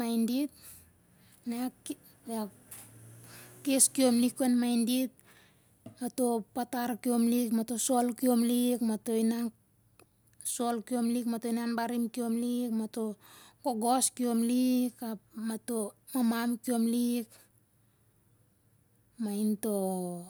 anmain dit, na na kes kiomlik anmain dit, mato patar kiom lik mato sol kiom lik. mato inansol kiomlik, mato inan barim kiomlik mato gogos kiomlik ap mato mamam kiomlik main to